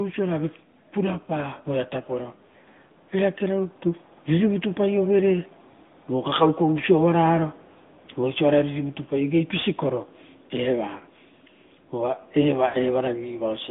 oisio purapa voeataporo eakera rutu vo kakau koura, uva osia ora uvunitupaio egei pusikoro eva, uva evaravila oisa